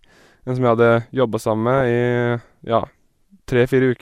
En som jeg hadde jobba sammen med i, ja, tre fire uker.